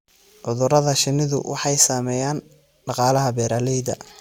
Cudurada shinnidu waxay saameeyaan dhaqaalaha beeralayda.